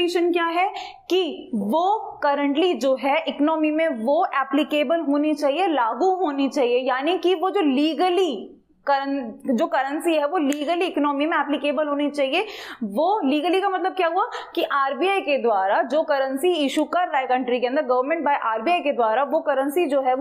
condition क्या है कि वो करंटली जो है इकोनॉमी में वो एप्लीकेबल होनी चाहिए लागू होनी चाहिए यानी कि वो जो लीगली करन, जो करेंसी है वो लीगली इकोनॉमी में एप्लीकेबल होनी चाहिए वो लीगली का मतलब क्या हुआ कि आरबीआई के द्वारा जो करेंसी इशू कर रहा है कंट्री के अंदर गवर्नमेंट बाय आरबीआई के द्वारा वो करेंसी जो है वो